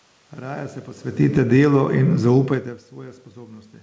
Raje se posvetite delu in zaupajte v svoje sposobnosti.